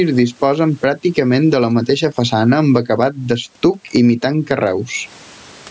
disposen pràcticament de la mateixa façana amb acabat d'estuc imitant carreus.